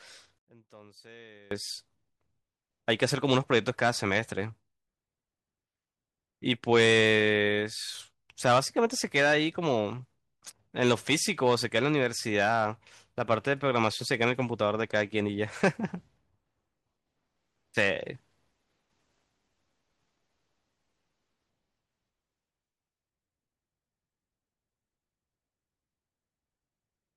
entonces. Hay que hacer como unos proyectos cada semestre. Y pues, o sea, básicamente se queda ahí como en lo físico, se queda en la universidad. La parte de programación se queda en el computador de cada quien y ya. Sí.